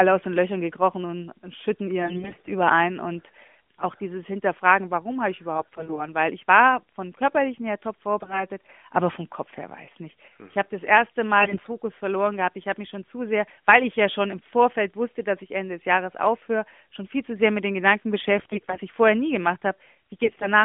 alle aus den Löchern gekrochen und schütten ihren Mist überein und auch dieses Hinterfragen, warum habe ich überhaupt verloren? Weil ich war von körperlichen her top vorbereitet, aber vom Kopf her weiß nicht. Mhm. Ich habe das erste Mal den Fokus verloren gehabt. Ich habe mich schon zu sehr, weil ich ja schon im Vorfeld wusste, dass ich Ende des Jahres aufhöre, schon viel zu sehr mit den Gedanken beschäftigt, was ich vorher nie gemacht habe. Wie geht's danach